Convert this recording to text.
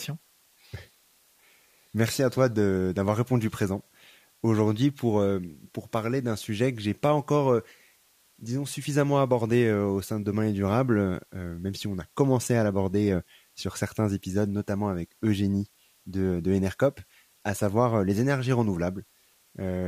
merci à toi d'avoir répondu présent aujourd'hui pour, euh, pour parler d'un sujet que j'ai pas encore, euh, disons, suffisamment abordé au sein de Demain et durable, même si on a commencé à l'aborder sur certains épisodes, notamment avec Eugénie de, de Enercop, à savoir les énergies renouvelables euh,